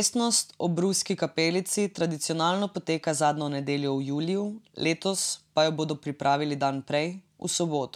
Slovesnost ob Ruski kapelici tradicionalno poteka zadnjo nedeljo v juliju, letos pa jo bodo pripravili dan prej, v soboto.